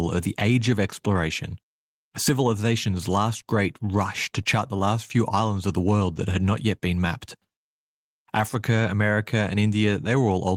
of the age of exploration, civilization's last great rush to chart the last few islands of the world that had not yet been mapped. Africa, America, and India, they were all old